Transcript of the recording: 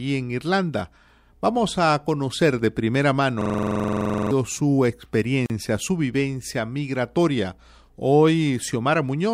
en Irlanda. Vamos a conocer de primera mano sido su experiencia, su vivencia migratoria. Hoy Xiomara Muñoz